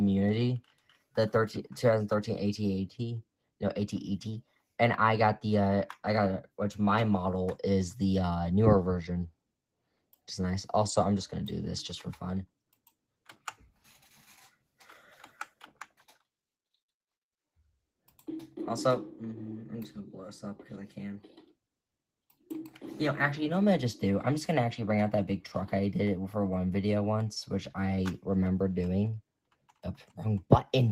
community, the 13, 2013 ATAT, no, atat and I got the, uh, I got, which my model is the, uh, newer version, which is nice. Also, I'm just gonna do this just for fun. Also, mm -hmm, I'm just gonna blow this up because I can. You know, actually, you know what I am gonna just do? I'm just gonna actually bring out that big truck I did for one video once, which I remember doing. Oops, wrong button.